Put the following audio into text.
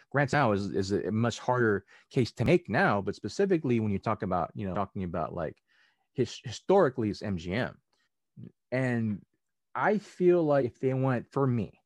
Granted, now is is a much harder case to make now, but specifically when you talk about you know talking about like his, historically it's MGM, and I feel like if they went for me,